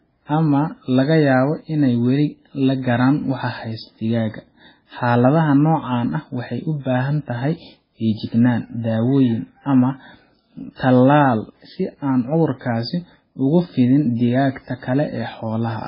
nocan waxeey ubahan tahay talaal,